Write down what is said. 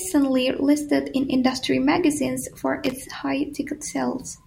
consistently listed in industry magazines for its high ticket sales.